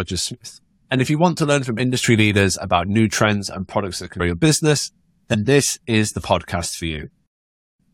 Rogers Smith. And if you want to learn from industry leaders about new trends and products that can grow your business, then this is the podcast for you.